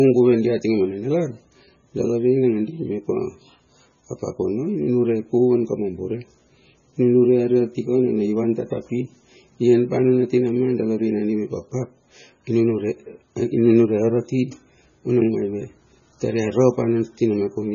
vung guve dia tinge ma nanalar, dala rei nandi mepa apap ono inunure puvan ka ma bore. Inunure arati ka nai van tatapi ien pa anana tinama. Dala rei nangadi mep apap inunure arati vuna maive, tar ia ra pa nana tinama.